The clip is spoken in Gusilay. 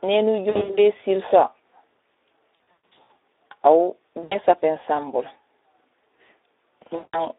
néni ujool bésiil so, aw bésapéén sambul,